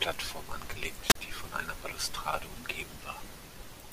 angelegt, die von einer Balustrade umgeben war.